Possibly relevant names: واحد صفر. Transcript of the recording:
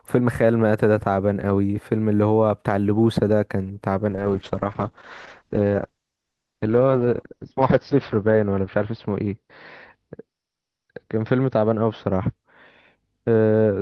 وفيلم خيال مآتة ده تعبان قوي فيلم اللي هو بتاع اللبوسة ده كان تعبان قوي بصراحة آه، اللي هو ده- اسمه واحد صفر باين ولا مش عارف اسمه ايه كان فيلم تعبان قوي بصراحة آه،